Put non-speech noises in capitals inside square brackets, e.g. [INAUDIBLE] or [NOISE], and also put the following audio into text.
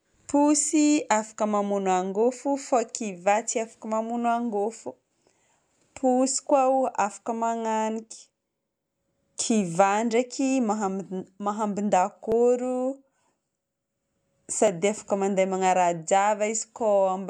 Posy afaka mamogno angofo, fo kiva tsy afaka mamogno angofo. Posy koa ao afaka magnanika; kiva ndraiky mahambin [HESITATION] mahambin-dakoro sady afaka mandeha magnara-java izy koa